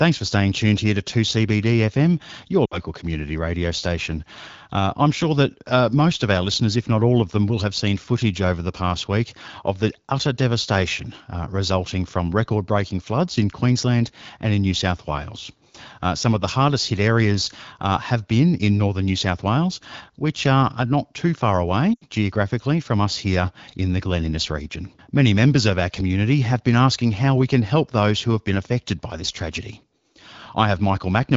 thanks for staying tuned here to 2CBD FM, your local community radio station. Uh, I'm sure that uh, most of our listeners, if not all of them, will have seen footage over the past week of the utter devastation uh, resulting from record breaking floods in Queensland and in New South Wales. Uh, some of the hardest hit areas uh, have been in northern New South Wales, which uh, are not too far away geographically from us here in the Glen Innes region. Many members of our community have been asking how we can help those who have been affected by this tragedy. I have Michael